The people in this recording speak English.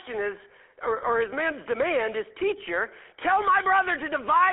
is, or, or his man's demand, is, teacher, tell my brother to divide